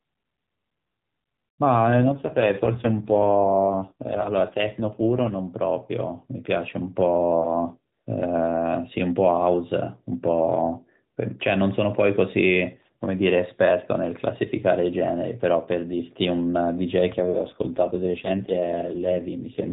Ma eh, non saprei, forse un po'... eh, allora, techno puro non proprio, mi piace un po'... eh, sì, un po' house, un po'... Cioè, non sono poi così, come dire, esperto nel classificare i generi, però per dirti un DJ che avevo ascoltato di recente è Levi, mi sembra